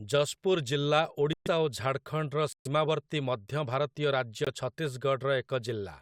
ଜଶ୍‌ପୁର ଜିଲ୍ଲା ଓଡ଼ିଶା ଓ ଝାଡ଼ଖଣ୍ଡର ସୀମାବର୍ତ୍ତୀ ମଧ୍ୟ ଭାରତୀୟ ରାଜ୍ୟ ଛତିଶଗଡ଼ର ଏକ ଜିଲ୍ଲା ।